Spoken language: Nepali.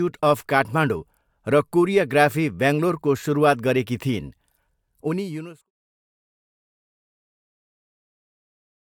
अफ काठमाडौँ र कोरियोग्राफी, बेङ्गलोरको सुरुवात गरेकी थिइन्। उनी युनेस्कोसँग आबद्ध भारतीय नाट्य गुरुङको